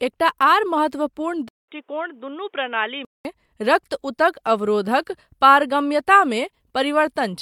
एकटा आर महत्वपूर्ण दृष्टिकोण दूनू प्रणालीमे रक्त ऊतक अवरोधक पारगम्यतामे परिवर्तन